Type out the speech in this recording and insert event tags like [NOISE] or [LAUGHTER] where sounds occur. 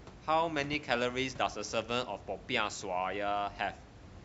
how many calories does a [UNINTELLIGIBLE] of Popiah Sayur have